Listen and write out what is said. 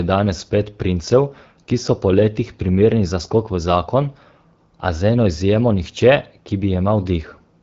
danes pet princev, ki so po letih primerni za skok v zakon, a z eno izjemo nihče, ki bi jemal dih.